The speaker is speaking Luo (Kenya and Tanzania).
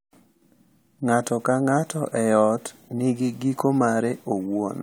Ng’ato ka ng’ato e ot nigi giko mare owuon,